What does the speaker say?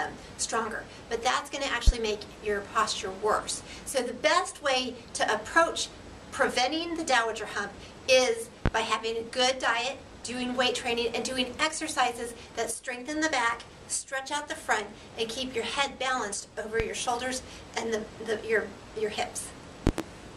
stronger. But that's going to actually make your posture worse. So the best way to approach preventing the dowager hump is by having a good diet, doing weight training, and doing exercises that strengthen the back, stretch out the front, and keep your head balanced over your shoulders and the, the your, your hips.